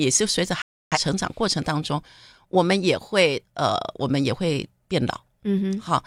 也是随着孩成长过程当中，我们也会呃，我们也会变老。嗯哼，好，